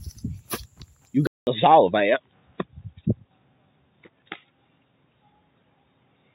You guys are salivating.